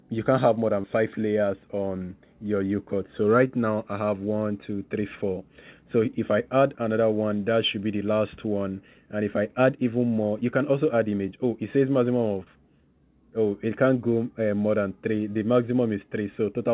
you can have more than five layers on your YouCut so right now i have one two three four so if i add another one that should be the last one and if i add even more you can also add image oh it says maximum of oh it can't go uh, more than three the maximum is three so total